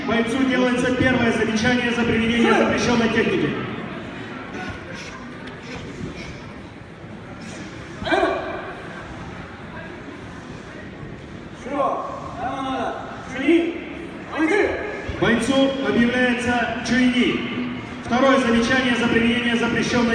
Бойцу делается первое замечание за применение запрещенной техники. А, бойцу объявляется чуйни. Второе замечание за применение запрещенной